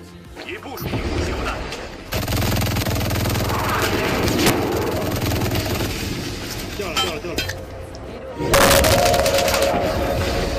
也不掉了，掉了，掉了。